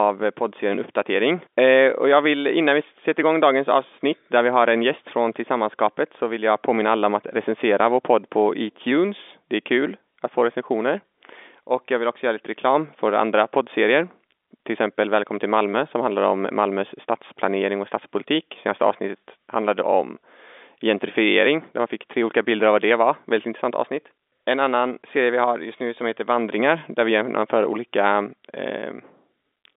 av poddserien Uppdatering. Eh, och jag vill, innan vi sätter igång dagens avsnitt där vi har en gäst från Tillsammanskapet så vill jag påminna alla om att recensera vår podd på iTunes. Det är kul att få recensioner. Och jag vill också göra lite reklam för andra poddserier. Till exempel Välkommen till Malmö som handlar om Malmös stadsplanering och stadspolitik. Senaste avsnittet handlade om gentrifiering där man fick tre olika bilder av vad det var. Väldigt intressant avsnitt. En annan serie vi har just nu som heter Vandringar, där vi genomför olika eh,